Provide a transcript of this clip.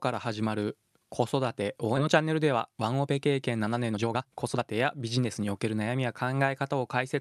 から始まる子育て応のチャンネルではワンオペ経験7年のジョーが子育てやビジネスにおける悩みや考え方を解説